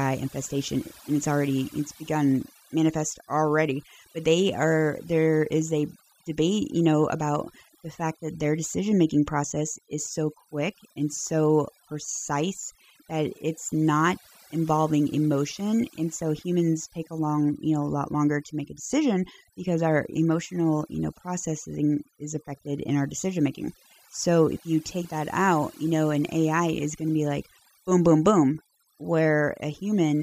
infestation, and it's already. It's begun manifest already. But they are. There is a debate, you know, about the fact that their decision making process is so quick and so precise that it's not involving emotion. And so humans take a long, you know, a lot longer to make a decision because our emotional, you know, processing is affected in our decision making. So if you take that out, you know, an AI is going to be like boom, boom, boom, where a human